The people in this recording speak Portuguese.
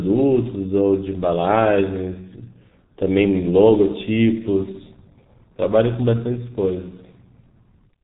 produtos, ou de embalagens, também logotipos. Trabalho com bastantes coisas.